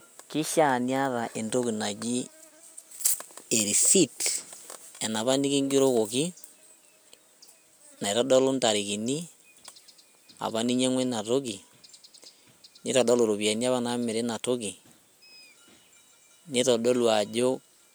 kishia niata entoki naji e receipt enapa nikingerokoki naitodolu intarikini apa ninyiang'ua inatoki nitodolu iropiyiani apa namiri inatoki nitodolu ajo